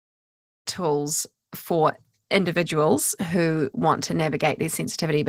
some great tools for individuals who want to navigate their sensitivity a